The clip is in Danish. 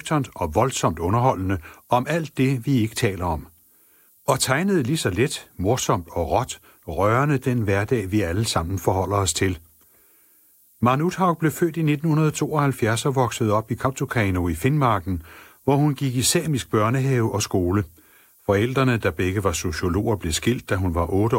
nøgternt og voldsomt underholdende om alt det, vi ikke taler om. Og tegnede lige så let, morsomt og råt, rørende den hverdag, vi alle sammen forholder os til – Maren Uthaug blev født i 1972 og voksede op i Kautokeino i Finnmarken, hvor hun gik i samisk børnehave og skole. Forældrene, der begge var sociologer, blev skilt, da hun var 8